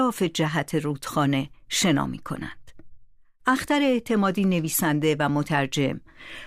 جهت رودخانه شنا می کنند. اختر اعتمادی نویسنده و مترجم